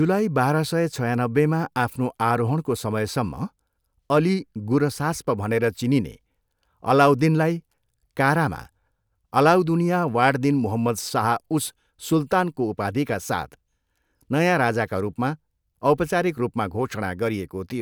जुलाई बाह्र सय छयानब्बेमा आफ्नो आरोहणको समयसम्म अली गुरसास्प भनेर चिनिने अलाउद्दिनलाई कारामा अलाउदुनिया वाड दिन मुहम्मद शाह उस सुल्तानको उपाधिका साथ नयाँ राजाका रूपमा औपचारिक रूपमा घोषणा गरिएको थियो।